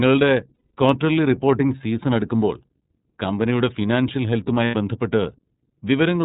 ഞങ്ങൾടെ quarterly reporting season അടുക്കുമ്പോൾ കമ്പനിയുടെ ഫിനാൻഷ്യൽ ഹെൽത്തുമായി ബന്ധപ്പെട്ട് വിവരങ്ങൾ